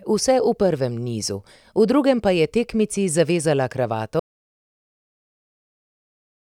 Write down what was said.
vse v prvem nizu, v drugem pa je tekmici zavezala kravato